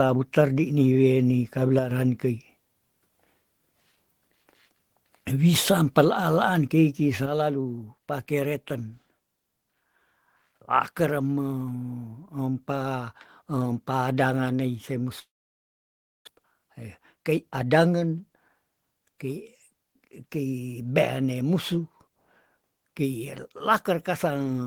butardi niweni kawilaran kei, wisan pel alaan keiki salalu pakereten wakeremeu empa- empadanga dei semusuh heh kei adangen kei e kei beane musuh, kei laker kasang